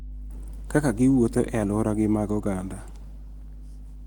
Kaka giwuotho ??e alwora gi mag oganda.